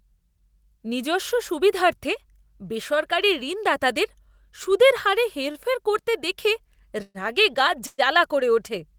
নিজস্ব সুবিধার্থে বেসরকারী ঋণদাতাদের সুদের হারে হেরফের করতে দেখে রাগে গা জ্বালা করে ওঠে।